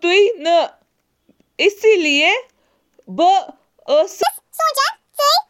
ٹھیٖک۔ وۄنۍ چھُس بہٕ یژھان زِ ژٕ